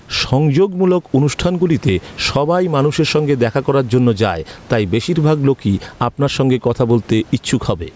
সংযোগমূলক অনুষ্ঠানগুলিতে সবাই মানুষের সঙ্গে দেখা করার জন্য যায়, তাই বেশিরভাগ লোকই আপনার সঙ্গে কথা বলতে ইচ্ছুক হবে।